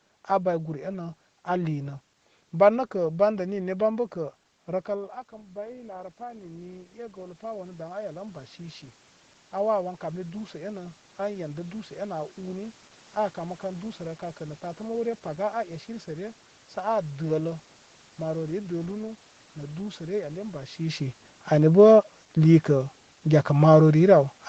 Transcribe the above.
a bay ban gur enə a linə ban nəkə banda ninni bam bəkə rəkal akan bay larəpa ninni e gəwləpa wanə daŋ a elə ən bansisi a wawəwan kamni dusə a yendə dusə enə an uni a kamə kam dusə rəkal kə nə ta tamure paga a esiri sə re sə a dələ marori yi dəlulu dusəre ay i elu ən bansisi ani bə likə gekə marori yi anibə